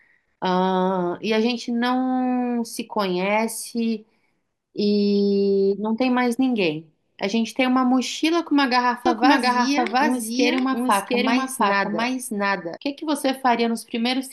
Ah, e a gente não se conhece e não tem mais ninguém. A gente tem uma mochila com uma garrafa vazia, um isqueiro e uma faca, mais nada. O que que você faria nos primeiros